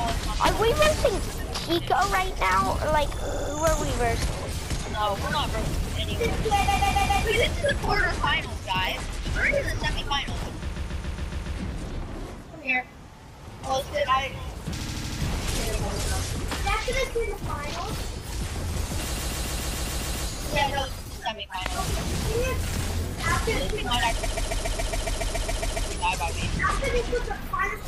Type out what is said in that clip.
Are we versing Chico right now? Or like, who are we versing? No, we're not versing anyone. This is the quarterfinals, guys. We're in the semifinals. Come here. Close oh, it. I. That should have been the finals. Yeah, no, it's the semifinals. After this, is might actually die by me. After this was the final,